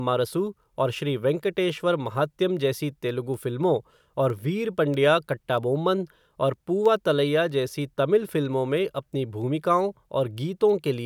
तिम्मारसु और श्री वेंकटेश्वर महात्यम जैसी तेलुगु फिल्मों और वीरपंडिया कट्टाबोम्मन और पूवा तलैया जैसी तमिल फिल्मों में अपनी भूमिकाओं और गीतों के लिए